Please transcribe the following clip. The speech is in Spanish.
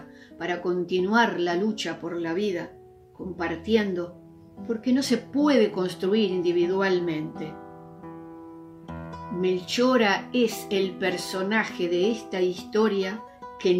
para continuar la lucha por la vida, compartiendo porque no se puede construir individualmente. Melchora es el personaje de esta historia que